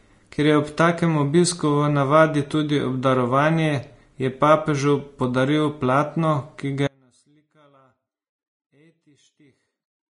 Ker je ob takem obisku v navadi tudi obdarovanje, je papežu podaril platno, ki ga